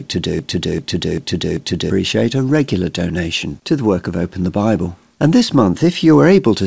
to do, appreciate a regular donation to the work of Open the Bible. And this month, if you are able to